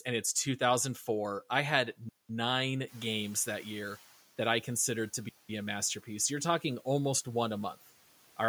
and it's 2004. I had nine games that year that I considered to be a masterpiece. You're talking almost one a month. All